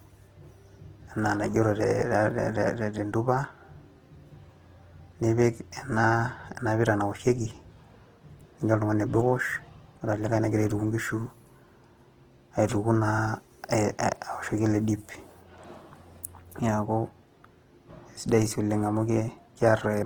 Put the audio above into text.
enaa enaigero tee tentupa nipik ena pira naoshieki nincho oltung'ani obo ewoshore olikae negira aituku inkishu aituku naa awoshoki ele dip niaku esidai sii oleng amu ke kerr